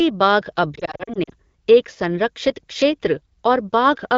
बाघ अभयारण्य एक संरक्षित क्षेत्र और बाघ